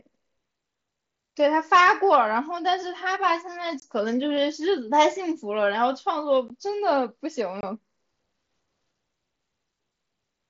对，他发过，然后但是他吧现在可能就是日子太幸福了，然后创作真的不行了。